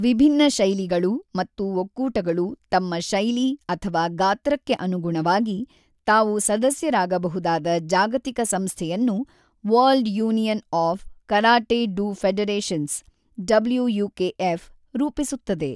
ವಿಭಿನ್ನ ಶೈಲಿಗಳು ಮತ್ತು ಒಕ್ಕೂಟಗಳು ತಮ್ಮ ಶೈಲಿ ಅಥವಾ ಗಾತ್ರಕ್ಕೆ ಅನುಗುಣವಾಗಿ ತಾವು ಸದಸ್ಯರಾಗಬಹುದಾದ ಜಾಗತಿಕ ಸಂಸ್ಥೆಯನ್ನು world union of karate do federations (WUKF ) ರೂಪಿಸುತ್ತದೆ.